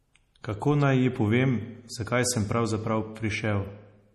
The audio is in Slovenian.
Kako naj ji povem, zakaj sem pravzaprav prišel?